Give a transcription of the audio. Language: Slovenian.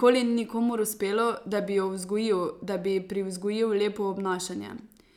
Nikoli ni nikomur uspelo, da bi jo vzgojil, da bi ji privzgojil lepo obnašanje.